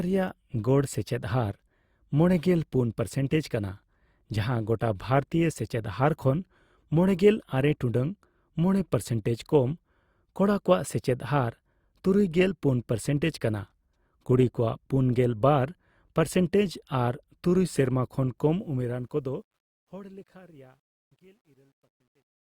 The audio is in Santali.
ᱨᱮᱭᱟᱜ ᱜᱚᱲ ᱥᱮᱪᱮᱫ ᱦᱟᱨ ᱢᱚᱲᱮᱜᱮᱞ ᱯᱩᱱ ᱯᱟᱨᱥᱮᱱᱴᱮᱡᱽ ᱠᱟᱱᱟ, ᱡᱟᱸᱦᱟ ᱜᱚᱴᱟ ᱵᱷᱟᱨᱛᱤᱭᱚ ᱥᱮᱪᱮᱫ ᱦᱟᱨ ᱠᱷᱚᱱ ᱢᱚᱲᱮᱜᱮᱞ ᱟᱨᱮ ᱴᱩᱰᱟᱹᱜ ᱢᱚᱲᱮ ᱯᱟᱨᱥᱮᱱᱴᱮᱡᱽ ᱠᱚᱢᱺ ᱠᱚᱲᱟ ᱠᱚᱣᱟᱜ ᱥᱮᱪᱮᱫ ᱦᱟᱨ ᱛᱩᱨᱩᱭᱜᱮᱞ ᱯᱩᱱ ᱯᱟᱨᱥᱮᱱᱴᱮᱡᱽ ᱠᱟᱱᱟ, ᱠᱩᱲᱤ ᱠᱚᱣᱟᱜ ᱯᱩᱱᱜᱮᱞ ᱵᱟᱨ ᱯᱟᱨᱥᱮᱱᱴᱮᱡᱽ ᱟᱨ ᱛᱩᱨᱩᱭ ᱥᱮᱨᱢᱟ ᱠᱷᱚᱱ ᱠᱚᱢ ᱩᱢᱮᱨᱟᱱ ᱠᱚᱫᱚ ᱦᱚᱲᱞᱮᱷᱟ ᱨᱮᱭᱟᱜ ᱜᱮᱞᱤᱨᱟᱹᱞ ᱯᱟᱨᱥᱮᱱᱴᱮᱡᱽ ᱠᱟᱱᱟ